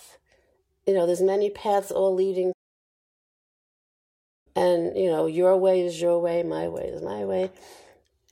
You know, there's many paths all leading And, you know, your way is your way, my way is my way.